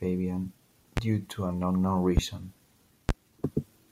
Fabian due to an unknown reason.